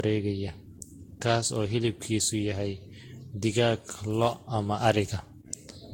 wareegaya, kaas oo hilibkiisu yahay digaag, lo’, ama ariga.